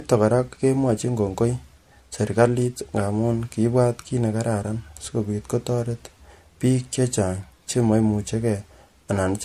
niton kora kemwochin kongoi serkalit amun kibwat kiit nekararan sikobit koteret biik chechang chemoimuchekee anan